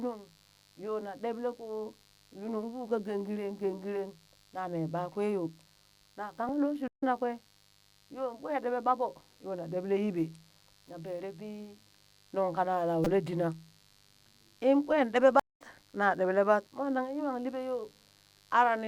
nuŋ, yoo na deblee koo yuunung uu ka gengeren gengeren nane ɓa kwee yoo, na kang loo shule na kwee, yoo ɓwe ɗee ɓaɓo yoo ɗeɓle yiɓee na bare bii nunkana laule dina na, inn ɓwee ɗeɓe na ɗeɓlee ɓat moo nanghe yimangliɓee yoo arni